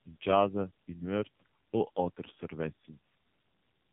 in chasa, in üert o oters servezzans.